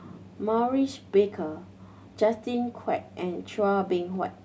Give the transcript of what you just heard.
Maurice Baker Justin Quek and Chua Beng Huat